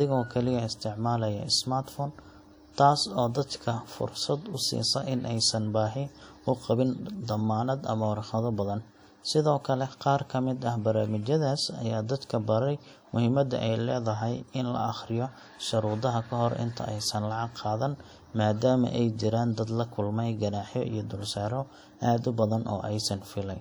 adigoo kaliya isticmaalaya smartphone, taas oo dadka fursad u siisa in aysan baahi u qabin dammaanad ama warqado badan. Sidoo kale, qaar ka mid ah barnaamijyadaas ayaa dadka baray muhiimadda ay leedahay in la akhriyo shuruudaha kahor inta aysan lacag qaadan, maadaama ay jiraan dad la kulmay ganaaxyo iyo dulsaaryo aad u badan oo aysan fileyn.